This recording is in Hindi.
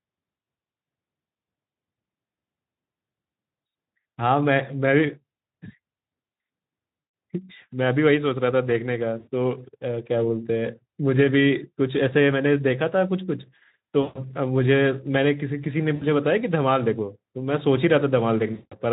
हाँ मैं मैं भी मैं भी वही सोच रहा था देखने का तो अ, क्या बोलते हैं मुझे भी कुछ ऐसे मैंने देखा था कुछ कुछ तो अब मुझे मैंने किसी किसी ने मुझे बताया कि धमाल देखो तो मैं सोच ही रहा था धमाल देखने पर